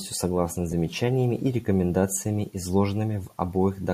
согласна с замечаниями и рекомендациями, изложенными в обоих